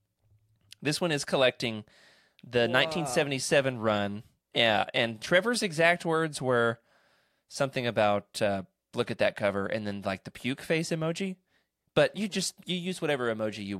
This one is collecting the 1977 run. Yeah, and Trevor's exact words were something about uh, "look at that cover" and then like the puke face emoji. But you just you use whatever emoji you